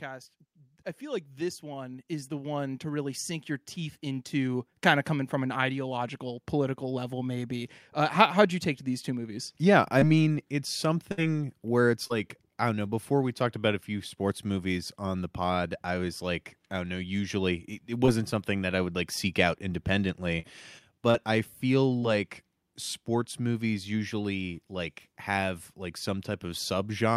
podcast. I feel like this one is the one to really sink your teeth into, kind of coming from an ideological, political level, maybe. Uh, how, how'd you take to these two movies? Yeah, I mean, it's something where it's like I don't know. Before we talked about a few sports movies on the pod, I was like, I don't know. Usually, it, wasn't something that I would like seek out independently, but I feel like sports movies usually like have like some type of subgenre